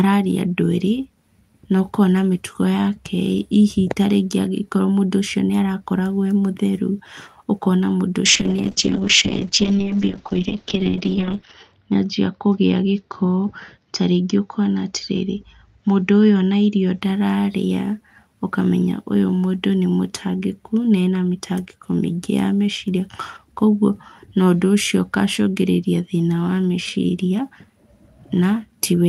mararia andũ erĩ na ũkona mĩtugo yake hihi ta rĩngĩ mũndũ ũcio nĩ arakoragwo e mũtheru, ũkona mũndũ ũcio nĩ anjĩa gũcenjia, nĩ ambia kwĩrekereria, nĩ anjia kũgĩa gĩko, ta rĩngĩ ũkona atĩrĩrĩ, mũndũ ũyũ ona irio ndararĩa, ũkamenya ũyũ mũndũ nĩ mũtangĩku, nena mĩtangĩko mĩingĩ ya meciria, kũoguo na ũndũ ũcio ũgacũngĩrĩria thina wa meciria na